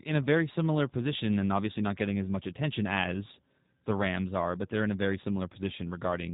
in a very similar position and obviously not getting as much attention as the Rams are, but they're in a very similar position regarding